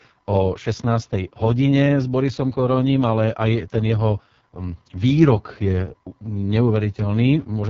o 16. hodine s Borisom Koroním, ale aj ten jeho mm, výrok je neuveriteľný, môžem